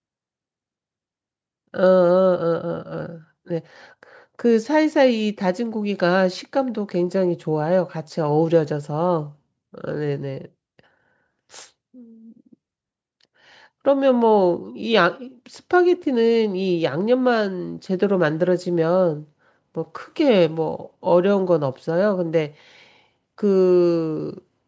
어, 어, 어, 어, 어. 네. 그 사이사이 다진 고기가 식감도 굉장히 좋아요. 같이 어우러져서. 아, 네네. 그러면 뭐, 이 양, 스파게티는 이 양념만 제대로 만들어지면 뭐 크게 뭐 어려운 건 없어요. 근데 그